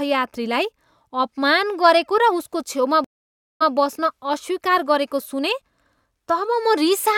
सहयात्रीलाई अपमान गरेको र उसको छेउमा बस्न अस्वीकार गरेको सुनेँ तब म रिसाएको